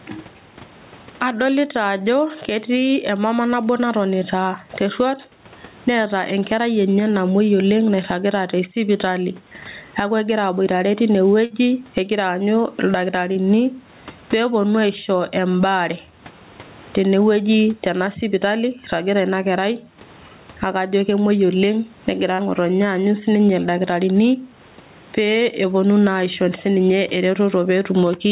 Adolita ajo etii emama nabo natonita teruar, neeta enkerai enye namuoi oleng' nairagita te sipitali neeku egira aboitare tine wueji egira aanyu ildakitarini pee eponu aisho embaare tene wueji tena sipitali iragita ina kerai ake ajo kemuoi oleng' egira ng'otonye aanyu sininye ildakitarini pee eponu naa aisho sininye eretoto pee etumoki